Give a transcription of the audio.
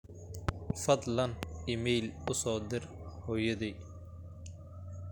fadlan iimayl u soo dir hooyaday